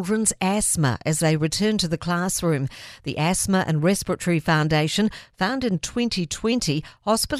children's asthma as they return to the classroom. The Asthma and Respiratory Foundation found in 2020